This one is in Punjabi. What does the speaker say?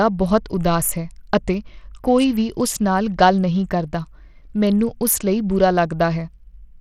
ਬਹੁਤ ਉਦਾਸ ਹੈ ਅਤੇ ਕੋਈ ਵੀ ਉਸ ਨਾਲ ਗੱਲ ਨਹੀਂ ਕਰਦਾ। ਮੈਨੂੰ ਉਸ ਲਈ ਬੁਰਾ ਲੱਗਦਾ ਹੈ।